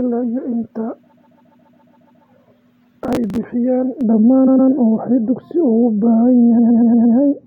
Ilaa iyo inta ay buuxiyeen dhammaan waxa dugsigu uga baahan yahay